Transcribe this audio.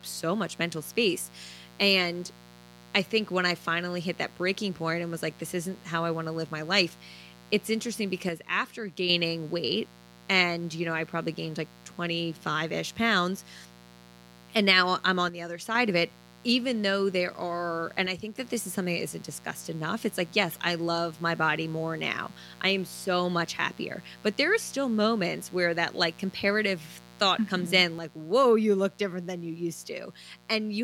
so much mental space. And I think when I finally hit that breaking point and was like, this isn't how I want to live my life, it's interesting because after gaining weight, and you know, I probably gained like 25 ish pounds. And now I'm on the other side of it even though there are, and I think that this is something that isn't discussed enough. It's like, yes, I love my body more now. I am so much happier. But there are still moments where that like comparative thought mm-hmm. comes in like, whoa, you look different than you used to. And you